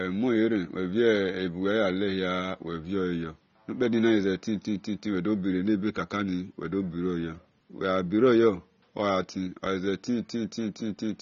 yo oghaghi ze tin, tin, tin u wido he emhin hia yo-enukpedin gha ze tin tin uwido-bere-bekaka your ogha tin ogha ghi ze tin, tin,